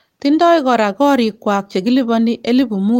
Tindoi kora korik kwak chekilipani elifu 5000